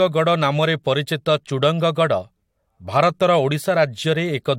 ନାମରେ ପରିଚିତ ଚୁଡଙ୍ଗ ଗଡ଼, ଭାରତର ଓଡ଼ିଶା ରାଜ୍ୟରେ ଏକ